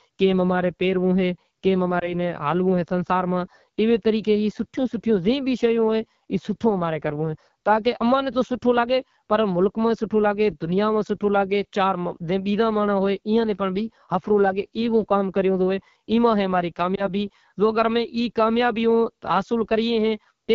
او کرے راکھاں، بنی رو کام کائیں بھی ہوئے کام کریئے چاں بھی زائوں سوں موٹر سینکل ماناں ہاکلے بھی گیو